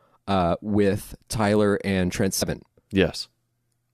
uh, with Tyler and Trent Seven. Yes,